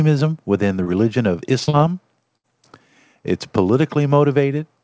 within the religion of Islam it's politically motivated,